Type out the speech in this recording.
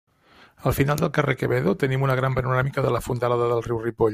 Al final del carrer Quevedo tenim una gran panoràmica de la fondalada del riu Ripoll.